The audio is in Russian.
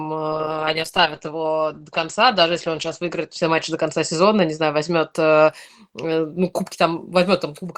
э, они оставят его конца, даже если он сейчас выиграет все матчи до конца сезона, не знаю, возьмет э, э, ну, кубки там, возьмет там Кубок